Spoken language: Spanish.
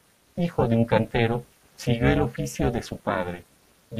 Hijo de un cantero, siguió el oficio de su padre,